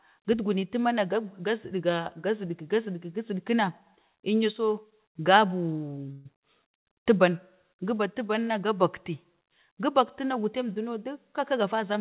gutguni tuma ga, ga ziuki ga zidku zidkina nyaso, gabuu tuban, goben tubanna ga baleti gobakitina guteem do no dukka ka gapazannu